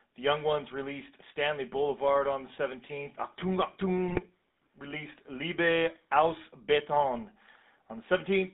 The Young Ones released Stanley Boulevard on the 17th. Achtung Achtung released Liebe aus Beton on the 17th.